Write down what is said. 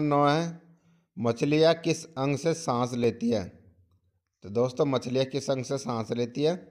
नौ है मछलियाँ किस अंग से सांस लेती है तो दोस्तों मछलियाँ किस अंग से सांस लेती है